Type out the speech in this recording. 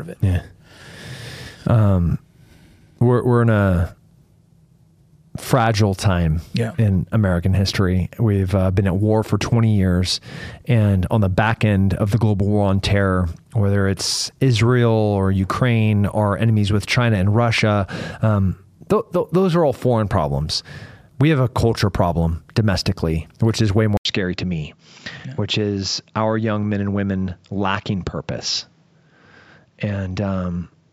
of it. Yeah. Um, we're we're in a fragile time yeah. in American history. We've uh, been at war for 20 years, and on the back end of the global war on terror, whether it's Israel or Ukraine or enemies with China and Russia, um, th- th- those are all foreign problems. We have a culture problem domestically, which is way more scary to me, yeah. which is our young men and women lacking purpose. And um,